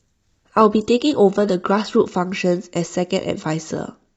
I'll be taking over the grassroots functions as second adviser